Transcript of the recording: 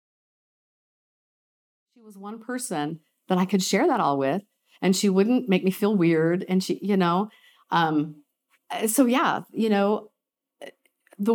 called her because i knew she was one person that i could share that all with and she wouldn't make me feel weird and she you know um eh, so yeah you know the